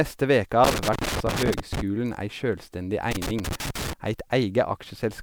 neste veke av vert altså høgskulen ei sjølvstendig eining , eit eige aksjeselskap